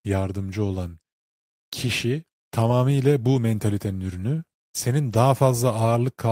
yardımcı olan kişi tamamıyla bu mentalitenin ürünü senin daha fazla ağırlık